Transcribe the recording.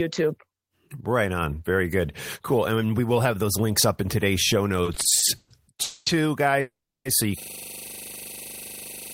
YouTube. Right on. Very good. Cool. And we will have those links up in today's show notes too, guys. So you can